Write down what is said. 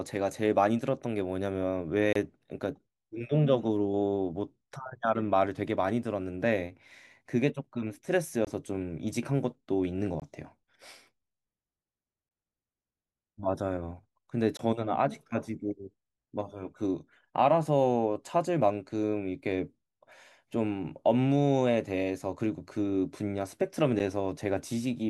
제가 제일 많이 들었던 게 뭐냐면 왜 그러니까 운동적으로 못하냐는 말을 되게 많이 들었는데 그게 조금 스트레스여서 좀 이직한 것도 있는 것 같아요. 맞아요. 근데 저는 그러니까. 아직까지도 맞아요. 그 알아서 찾을 만큼 이렇게 좀 업무에 대해서 그리고 그 분야 스펙트럼에 대해서 제가 지식이